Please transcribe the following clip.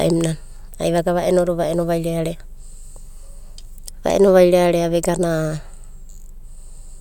taimnana ai vaga va'enodo va'eno vairearea vegana